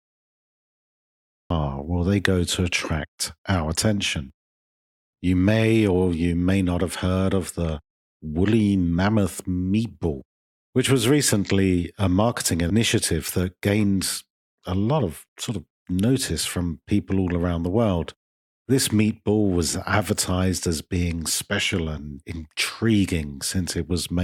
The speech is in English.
far will they go to attract our attention? You may or you may not have heard of the woolly mammoth meatball, which was recently a marketing initiative that gained a lot of sort of notice from people all around the world. This meatball was advertised as being special and intriguing since it was